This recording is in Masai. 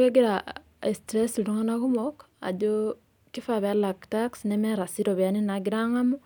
kegiara aitanyamal iltunganak peelaki nemeeta sii iropiayiani naagira angamu